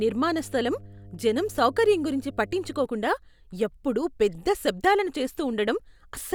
నిర్మాణ స్థలం జనం సౌకర్యం గురించి పట్టించుకోకుండా, ఎప్పుడూ పెద్ద శబ్దాలను చేస్తూ ఉండడం